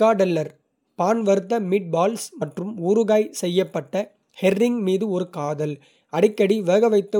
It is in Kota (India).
ப்ரிகாடெல்லர் (பான்-வறுத்த மீட்பால்ஸ், மற்றும் ஊறுகாய் செய்யப்பட்ட ஹெர்ரிங் மீது ஒரு காதல், அடிக்கடி வேகவைத்த